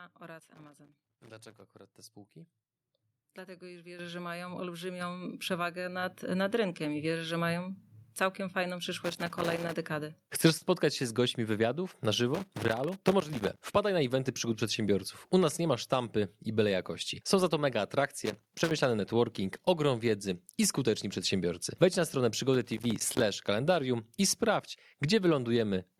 oraz Amazon. Dlaczego akurat te spółki? Dlatego, już wierzę, że mają olbrzymią przewagę nad, nad rynkiem i wierzę, że mają całkiem fajną przyszłość na kolejne dekady. Chcesz spotkać się z gośćmi wywiadów na żywo, w realu? To możliwe. Wpadaj na eventy przygód przedsiębiorców. U nas nie ma sztampy i byle jakości. Są za to mega atrakcje, przemyślany networking, ogrom wiedzy i skuteczni przedsiębiorcy. Wejdź na stronę przygody TV slash kalendarium i sprawdź, gdzie wylądujemy